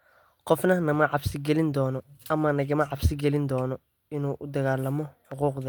Qofna nama cabsi gelin doono ama nagama cabsi gelin doono inaan u dagaalanno xuquuqdeena.